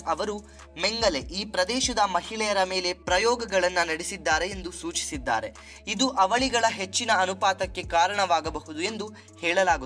ಅವರು ಮೆಂಗಲೆ ಈ ಪ್ರದೇಶದ ಮಹಿಳೆಯರ ಮೇಲೆ ಪ್ರಯೋಗಗಳನ್ನು ನಡೆಸಿದ್ದಾರೆ ಎಂದು ಸೂಚಿಸಿದ್ದಾರೆ ಇದು ಅವಳಿಗಳ ಹೆಚ್ಚಿನ ಅನುಪಾತಕ್ಕೆ ಕಾರಣವಾಗಬಹುದು ಎಂದು ಹೇಳಲಾಗುತ್ತದೆ